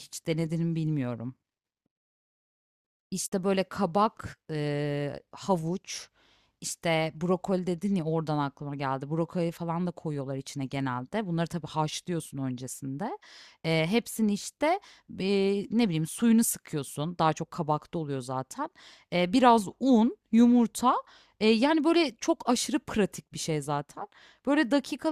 hiç denedin mi bilmiyorum. İşte böyle kabak, eee, havuç, işte brokoli dedin ya oradan aklıma geldi. Brokoli falan da koyuyorlar içine genelde. Bunları tabii haşlıyorsun öncesinde. Eee, hepsini işte eee, ne bileyim suyunu sıkıyorsun. Daha çok kabakta oluyor zaten. Eee, biraz un, yumurta. Eee, yani böyle çok aşırı pratik bir şey zaten. Böyle dakikalar